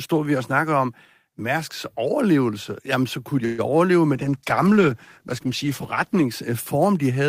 stod vi og snakkede om, Mærsks overlevelse, jamen så kunne de overleve med den gamle, hvad skal man sige, forretningsform, de havde.